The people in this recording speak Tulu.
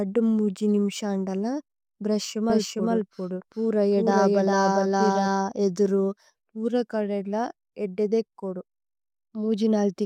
രദ്ദുമ്। മുജി നിമിശന്ദല ബ്രശ് മല് പോദു പൂര ഏദബല। പിര ഏദുരു പൂര കദല ഏദ്ദേ ദേകോദു മുജി। നല്